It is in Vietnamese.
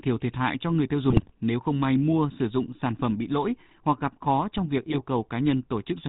thiểu thiệt hại cho người tiêu dùng nếu không may mua sử dụng sản phẩm bị lỗi hoặc gặp khó trong việc yêu cầu cá nhân tổ chức doanh